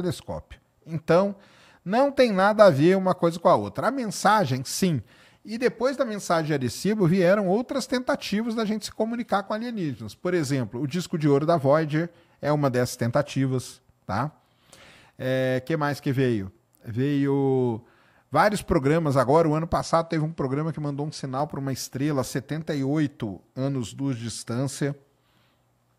radiotelescópio. Então, não tem nada a ver uma coisa com a outra. A mensagem, sim. E depois da mensagem de Arecibo vieram outras tentativas da gente se comunicar com alienígenas. Por exemplo, o disco de ouro da Voyager é uma dessas tentativas, tá? É, que mais que veio? Veio Vários programas agora, o ano passado teve um programa que mandou um sinal para uma estrela 78 anos luz de distância.